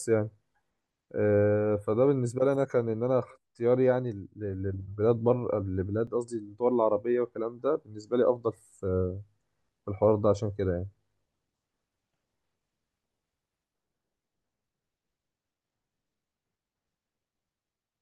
يعني آه، فده بالنسبة لي أنا كان إن أنا اختياري يعني ل- للبلاد بره لبلاد قصدي الدول العربية والكلام ده بالنسبة لي أفضل في في الحوار ده عشان كده يعني